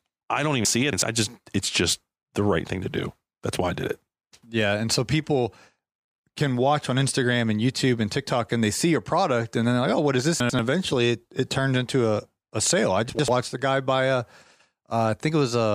I don't even see it. I just it's just the right thing to do. That's why I did it. Yeah, and so people can watch on Instagram and YouTube and TikTok, and they see your product, and then like, oh, what is this? And then eventually it it turned into a a sale. I just watched the guy buy a. Uh, I think it was a